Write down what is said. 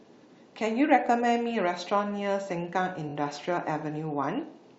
Can YOU recommend Me A Restaurant near Sengkang Industrial Avenue one